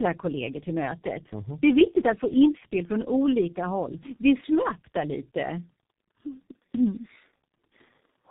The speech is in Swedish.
kollegor till mötet. Mm Det är viktigt att få inspel från olika håll, disrupta lite.